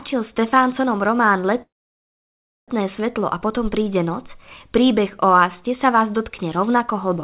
páčil Stefánconom román Letné svetlo a potom príde noc, príbeh o Aste sa vás dotkne rovnako hlboko.